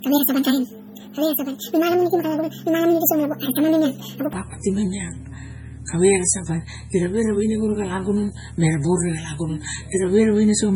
kave ru savar karen mi malamun isiso xamala buo ara tamamenm miang abu papa timen miang kawe ra saban dira wera waine se